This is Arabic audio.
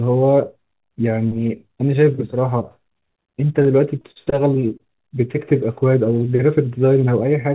هو يعني انا شايف بصراحه انت دلوقتي بتشتغل بتكتب اكواد او جرافيك ديزاين او اي حاجه